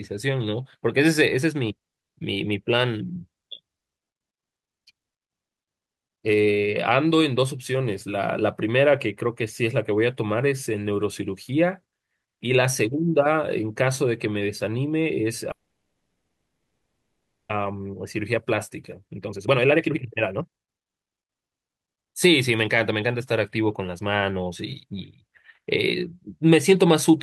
especialización, ¿no? Porque ese, es- ese es mi, mi, mi plan. Eh, ando en dos opciones. La, la primera, que creo que sí es la que voy a tomar, es en neurocirugía. Y la segunda, en caso de que me desanime, es am, cirugía plástica. Entonces, bueno, el área quirúrgica en general, ¿no? Sí, sí, me encanta, me encanta estar activo con las manos y, y, eh, me siento más útil